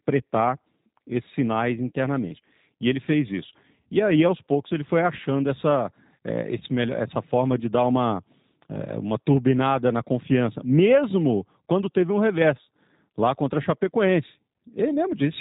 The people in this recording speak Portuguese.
interpretar esses sinais internamente. E ele fez isso. E aí, aos poucos, ele foi achando essa, é, esse melhor, essa forma de dar uma, é, uma turbinada na confiança, mesmo quando teve um revés lá contra a Chapecoense. Ele mesmo disse